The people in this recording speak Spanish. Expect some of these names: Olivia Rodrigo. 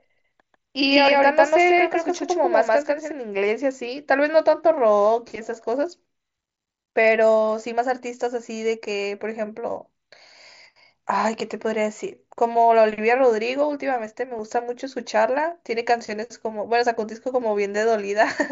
Y ahorita no sé, creo que escucho como más canciones en inglés y así. Tal vez no tanto rock y esas cosas, pero sí más artistas así de que, por ejemplo, ay, ¿qué te podría decir? Como la Olivia Rodrigo, últimamente me gusta mucho escucharla. Tiene canciones como, bueno, sacó un disco como bien de dolida,